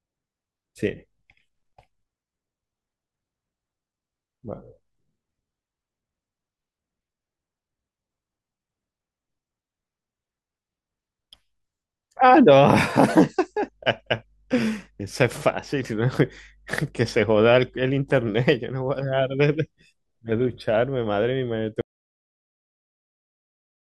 Sí, vale. Ah, no. Eso es fácil, ¿no? Que se joda el, el internet. Yo no voy a dejar de, de ducharme, madre mía, imagínate